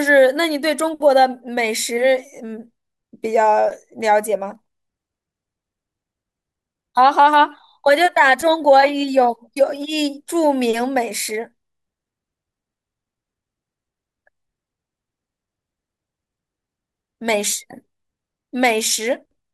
是那你对中国的美食嗯比较了解吗？好好好，我就打中国一有有一著名美食美食。美食，